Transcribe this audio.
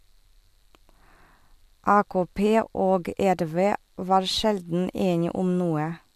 AKP og RV var sjelden enig om noe.